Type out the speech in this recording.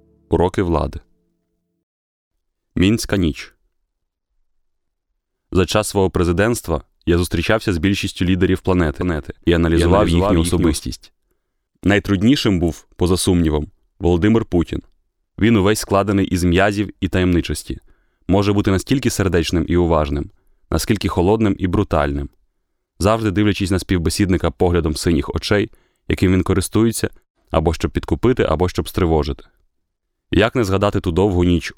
Уроки влади. Мінська ніч. За час свого президентства я зустрічався з більшістю лідерів планети і аналізував їхню особистість. Найтруднішим був, поза сумнівом, Володимир Путін. Він увесь складений із м'язів і таємничості, може бути настільки сердечним і уважним, наскільки холодним і брутальним. Завжди дивлячись на співбесідника поглядом синіх очей, яким він користується, або щоб підкупити, або щоб стривожити. Як не згадати ту довгу ніч